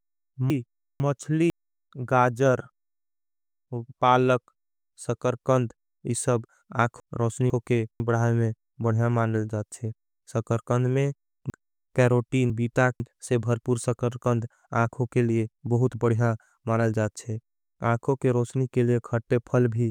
मचली, गाजर, पालक, सकरकंद यह सब आखों। के रोषनी बढ़ायों में बढ़िया मानल जाएँ सकरकंद में बीटा। के रोटीन से भर्पूर सकरकंद आखों के लिए बहुत बढ़िया। मानल जाएँ आखों के रोषनी के लिए खटे फल भी।